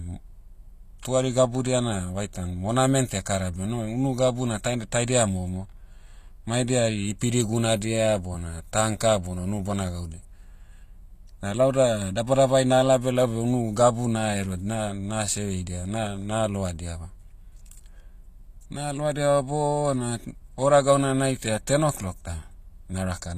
tuari gabudia na vaitan monament ekara beh nu- unu gabu na taina- taidia momo. Maedia hari ipidi gunadia bona tanka bona unu bana gaudi. Na lau da, dabadabai nala beh unu gabu na ero- na- na seveidia na- na loadiava. Na loadiava bona, hora gauna naitaia ten o'clock da, na'raka